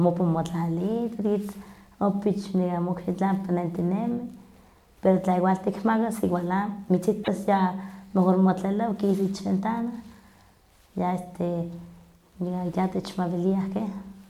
mopan motlali tikitas ompa ich nekah mokxitlampa nentinemi, pero tla igual tikmakas tikualan, mitzitas ya mejor motlelowa kisa ich ventana, ya este ya ya techmawiliah ke.